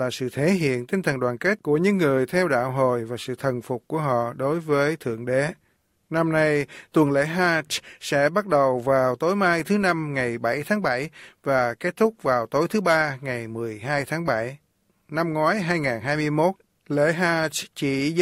là sự thể hiện tinh thần đoàn kết của những người theo đạo hồi và sự thần phục của họ đối với Thượng Đế. Năm nay, tuần lễ Hajj sẽ bắt đầu vào tối mai thứ Năm ngày 7 tháng 7 và kết thúc vào tối thứ Ba ngày 12 tháng 7. Năm ngoái 2021, lễ Hajj chỉ